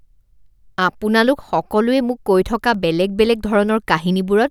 আপোনালোক সকলোৱে মোক কৈ থকা বেলেগ বেলেগ ধৰণৰ কাহিনীবোৰত